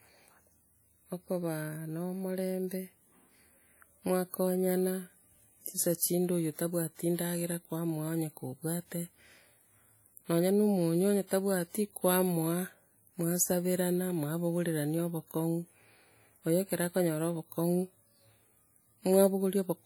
okobaa na omorembe, mwakonyana, chinsa chinde oyio atabwati endagera kwamwoa onya ko obwato, nonya no omoonyo nonya tabwati kwamoa, mwasaberana, mwabogorerania obokong'u. Oye ekera akonyora obokong'u, mwabogoria